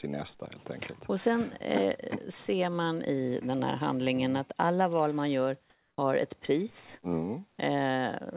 sin nästa helt enkelt. Och sen eh, ser man i den här handlingen att alla val man gör har ett pris. Mm. Eh,